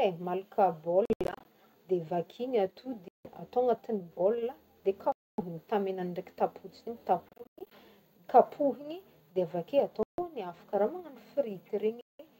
e, malaka bôl a de vakigny atody atao agnatin'bôl de kapohigny ny tamenany ndraiky tapotsiny kapohigny de avake atao ambony afo karaha magnano frity regny